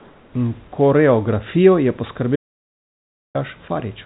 in koreografijo je poskrbel Matjaž Farič.